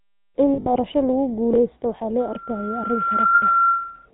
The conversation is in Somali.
In doorasho lagu guulaysto waxa loo arkayay arrin sharaf leh.